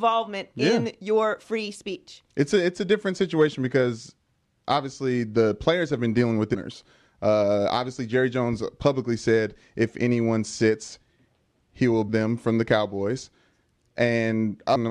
involvement yeah. in your free speech. It's a it's a different situation because obviously the players have been dealing with this owners. Uh, obviously, Jerry Jones publicly said if anyone sits, he will them from the Cowboys and talking